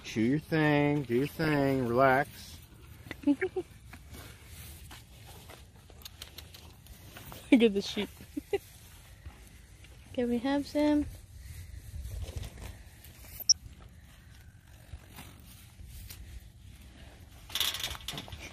chew your thing, do your thing, relax. Look at the sheep. Can we have some?